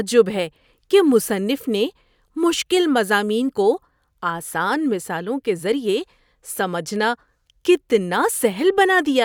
تعجب ہے کہ مصنف نے مشکل مضامین کو آسان مثالوں کے ذریعے سمجھنا کتنا سہل بنا دیا